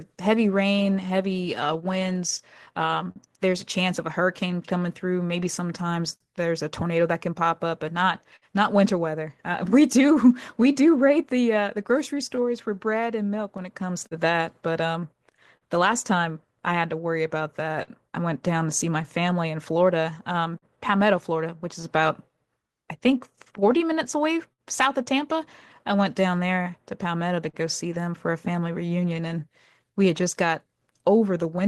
heavy rain, heavy uh, winds. Um, there's a chance of a hurricane coming through. Maybe sometimes there's a tornado that can pop up, but not not winter weather. Uh, we do we do raid the uh, the grocery stores for bread and milk when it comes to that. But um, the last time I had to worry about that, I went down to see my family in Florida, um, Palmetto, Florida, which is about I think 40 minutes away south of Tampa. I went down there to Palmetto to go see them for a family reunion, and we had just got over the winter